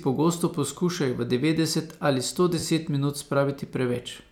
pogosto poskušajo v devetdeset ali sto deset minut spraviti preveč.